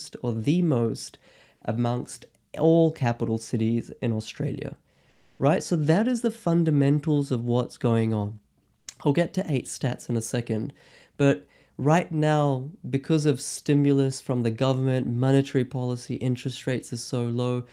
or the most amongst all capital cities in Australia. Right? So that is the fundamentals of what's going on. I'll get to eight stats in a second, but right now, because of stimulus from the government, monetary policy, interest rates are so low,